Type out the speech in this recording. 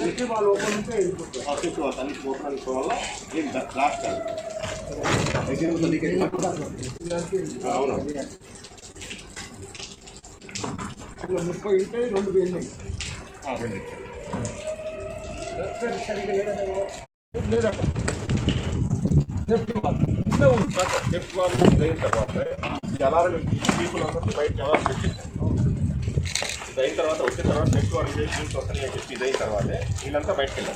office ಸನ್ನಿಧಿ open ಆಗಿರೋಲ್ಲ ಏನು ಲಾಸ್ಟ್ అవును ఇలా ముప్పై ఉంటాయి రెండు వెళ్ళినాయి లేదట సేఫ్టీ వాళ్ళు సేఫ్టీ వాళ్ళు జరిగిన తర్వాత ఈ అలారం పీపుల్ అందరికీ బయటకు ఎలా పెట్టింది ఇది అయిన తర్వాత వచ్చిన తర్వాత నెక్స్ట్ వాడు ఇన్వెస్ట్మెంట్స్ వస్తున్నాయి అని చెప్పి ఇది అయిన తర్వాతే వీళ్ళంతా బయటకు